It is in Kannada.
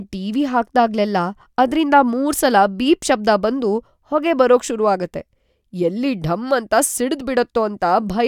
ಟಿ.ವಿ. ಹಾಕ್ದಾಗ್ಲೆಲ್ಲಾ ಅದ್ರಿಂದ ಮೂರ್ಸಲ ಬೀಪ್ ಶಬ್ದ ಬಂದು ಹೊಗೆ ಬರೋಕ್ ಶುರು ಆಗತ್ತೆ! ಎಲ್ಲಿ ಢಂ ಅಂತ ಸಿಡ್ದ್‌ಬಿಡತ್ತೋ ಅಂತ ಭಯ